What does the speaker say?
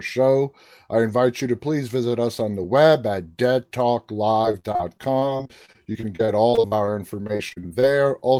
show, I invite you to please visit us on the web at deadtalklive.com. You can get all of our information there.